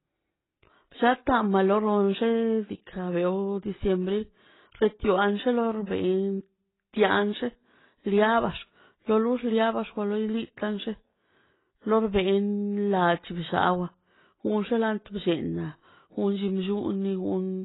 bllatama lo roi rulle dika bew do diciembre reto anllelo be ben tiaxte liabax lo lux liabax xkwa loi dix lor ben la ach bi llawa wxen la tu blle um bllin llo nigun